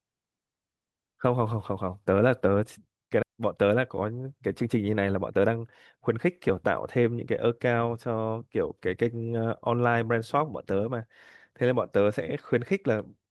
không không không không không tớ là tớ cái bọn tớ là có những cái chương trình như này là bọn tớ đang khuyến khích kiểu tạo thêm những cái account cho kiểu cái kênh ờ, online brand shop của bọn tớ mà thế nên bọn tớ sẽ khuyến khích là